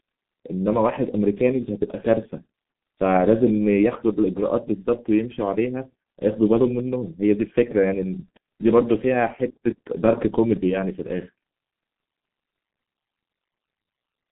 انما واحد امريكاني دي هتبقى كارثة فلازم ياخدوا الاجراءات بالظبط ويمشوا عليها ياخدوا بالهم منهم هي دي الفكرة يعني دي برضو فيها حتة دارك كوميدي يعني في